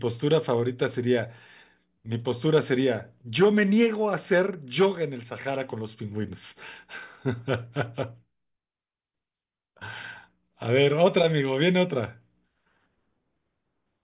postura favorita sería, mi postura sería, yo me niego a hacer yoga en el Sahara con los pingüinos. A ver, otra, amigo, viene otra.